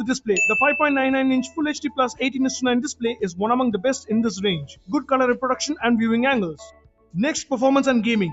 display, the 5.99-inch Full HD Plus 18:9 display is one among the best in this range. Good color reproduction and viewing angles. Next, performance and gaming.